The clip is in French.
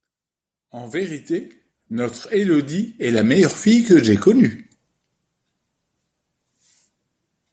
En vérité, notre Élodie est la meilleure fille que j'ai connue!